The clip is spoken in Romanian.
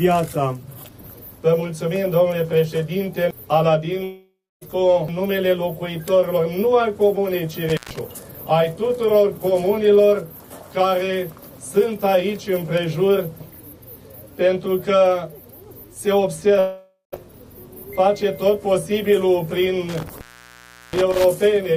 viața. Vă mulțumim, domnule președinte, Aladin Georgescu, numele locuitorilor, nu al comunei Cireșu, ai tuturor comunilor care sunt aici în prejur, pentru că se observă, face tot posibilul prin europene